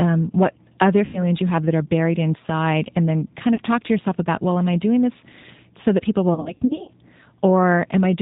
um, what other feelings you have that are buried inside, and then kind talk to yourself about, well, am I doing this so that people will like me? Or am I